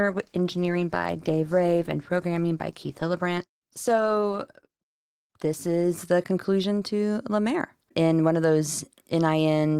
with engineering by Dave Rave, and programming by Keith Hillebrandt. So, this is the conclusion to La Mer. In one of those NIN.com